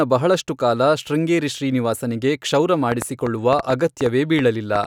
ಬಹಳಷ್ಟು ಕಾಲ ಶೃಂಗೇರಿ ಶ್ರೀನಿವಾಸನಿಗೆ ಕ್ಷೌರ ಮಾಡಿಸಿಕೊಳ್ಳುವ ಅಗತ್ಯವೇ ಬೀಳಲಿಲ್ಲ.